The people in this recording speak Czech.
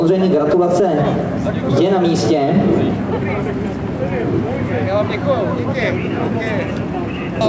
samozřejmě gratulace je na místě.